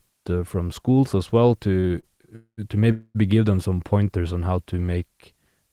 uh, from schools as well to to maybe give them some pointers on how to make